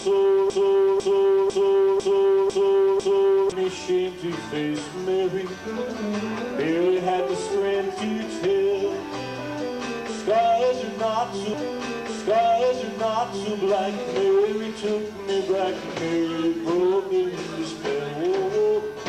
me shame to face Mary Barely had the strength to tell Skies are not so black Mary took me back Mary broke me